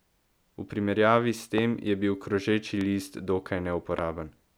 V primerjavi s tem je bil Krožeči list dokaj neuporaben.